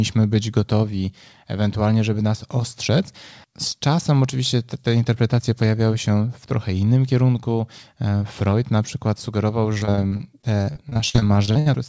powinniśmy być gotowi, ewentualnie, żeby nas ostrzec. Z czasem oczywiście te, te, interpretacje pojawiały się w trochę innym kierunku. E, Freud na przykład sugerował, że te nasze marzenia